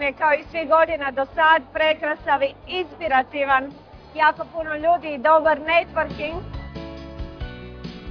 kao i svih godina do sad prekrasav i inspirativan, jako puno ljudi i dobar networking.